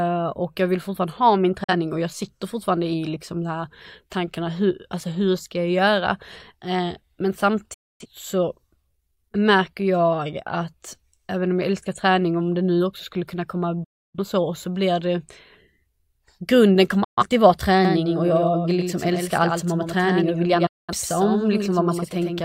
eh, och jag vill fortfarande ha min träning och jag sitter fortfarande i liksom de här tankarna, hur, alltså hur ska jag göra? Eh, men samtidigt så märker jag att även om jag älskar träning, om det nu också skulle kunna komma och så, så blir det Grunden kommer alltid vara träning och jag liksom älskar allt som har med träning och vill gärna tipsa om liksom vad man ska tänka